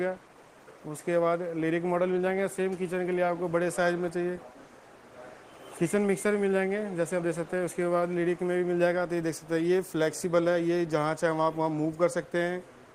गया उसके बाद लिरिक मॉडल मिल जाएंगे सेम किचन के लिए आपको बड़े साइज़ में चाहिए किचन मिक्सर मिल जाएंगे जैसे आप देख सकते हैं उसके बाद लिरिक में भी मिल जाएगा तो ये देख सकते हैं ये फ्लेक्सिबल है ये जहाँ चाहे वहाँ वहाँ मूव कर सकते हैं